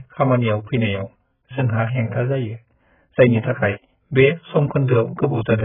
खामानियाव फैनायाव जोंहा हेंथा जायो, जायनि थाखाय बे समखोन्दोआव गोबाव जादों।